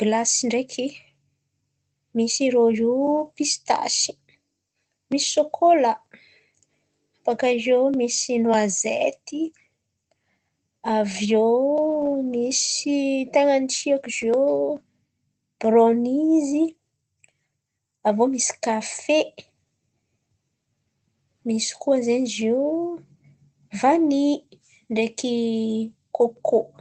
glasy ndraiky misy irô io: pistasy, misy sôkôlà bakà eo misy noizety, avy iô misy ten̈a ny tiako izy iô brônizy avy iô misy kafe, misy koà zen̈y izy io vany ndraiky kôkô,